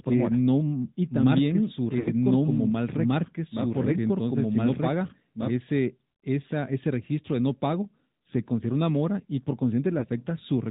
por mora. Y también eh, no marque su récord como mal récord, Porque entonces si no paga, ese, ese registro de no pago se considera una mora y por consiguiente le afecta su